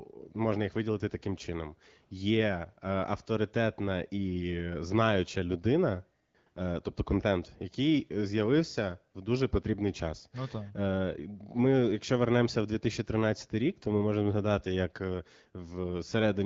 можна їх виділити таким чином: є е, авторитетна і знаюча людина, Е, тобто контент, який з'явився в дуже потрібний час. Ну, так. Е, ми, якщо вернемося в 2013 рік, то ми можемо згадати, як е, в середині